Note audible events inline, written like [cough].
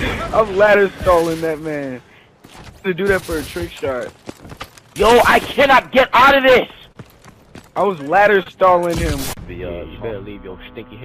[laughs] I'm ladder stalling that man. To do that for a trick shot. Yo, I cannot get out of this. I was ladder stalling him. Uh, you better leave your stinky